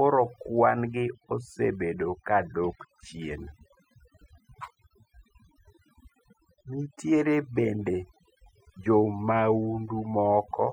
koro kwan gi osebet ka dok chien, nitiere bende jo maundu moko